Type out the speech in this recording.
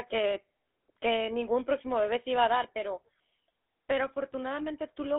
que, que ningún próximo bebé se iba a dar, pero, pero afortunadamente tú